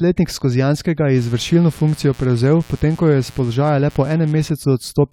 s Kozjanskega je izvršilno funkcijo prevzel, potem ko je s položaja le po enem mesecu odstopil